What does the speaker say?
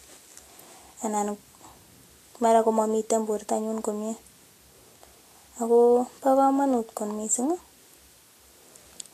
anan mara komomiten bortonyun komie ako bo komonut kot missing